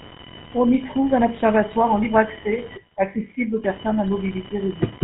On y trouve un observatoire en libre accès, accessible aux personnes à mobilité réduite.